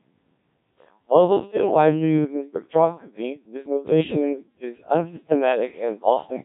Although still widely used in spectroscopy, this notation is unsystematic and often